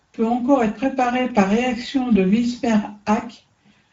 peut encore être préparé par réaction de Vilsmeier-Haack